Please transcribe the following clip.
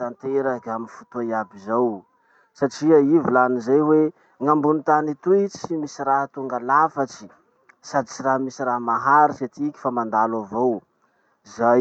tanteraky amy fotoa iaby zao satria i volany zay hoe gn'ambony tany etoy tsy misy raha tonga lafatsy sady tsy raha misy raha maharitsy etiky fa mandalo avao. Zay